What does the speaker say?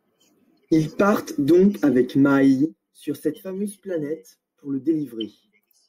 Ils partent donc avec Maï sur cette fameuse planète pour le délivrer.